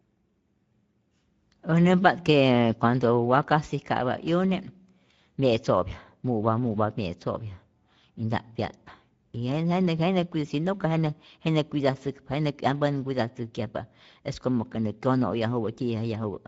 Äj nämpa't ke cuando wakajsi ka'pa 'yune mye'tzo'pya mu'pa mu'pa mye'tzo'pya y nta'p pya'tpa y jen jenä jenä que si no ka jenä kyuidatzäkpa jenä 'yampän kyuidatzäjkyajpa, es como nä kyono'yajpa tyi'yajyajupä